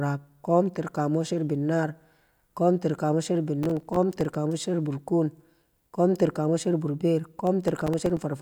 ko̱mtirkamosherbinnaar, ko̱mtirkamosherbinnung, ko̱mtirkamosherburkuun, ko̱mtirkamosherburbeer, ko̱mtirkamosher farfada,